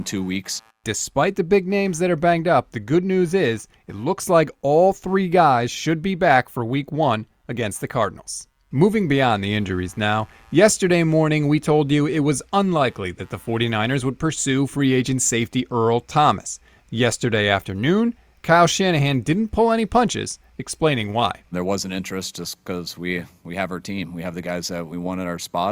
two weeks. Despite the big names that are banged up, the good news is it looks like all three guys should be back for week one against the Cardinals. Moving beyond the injuries now, yesterday morning we told you it was unlikely that the 49ers would pursue free agent safety Earl Thomas. Yesterday afternoon, Kyle Shanahan didn't pull any punches, explaining why. There was an interest just because we, we have our team. We have the guys that we wanted our spot,